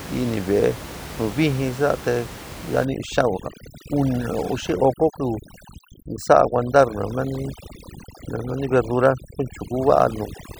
inii ve´e, nu vijii sa´a te yani xiau, oko kuu saio ogontar nuu nani verdura konchuku vao nuu,